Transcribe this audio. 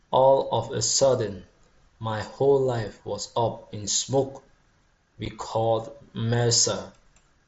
All of a sudden my whole life was up in smoke, recalled Mercer.